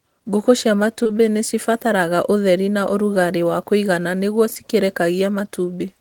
Ngũkũ cia matumbĩ nĩ cibataraga ũtheri na ũrugarĩ wa kũigana nĩguo cikĩrekagia matumbĩ.